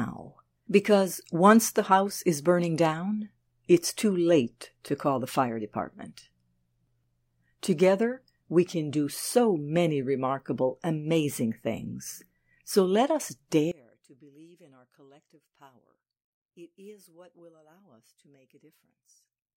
now, because once the house is burning down, it's too late to call the fire department. Together, we can do so many remarkable, amazing things. So let us dare to believe in our collective power. It is what will allow us to make a difference.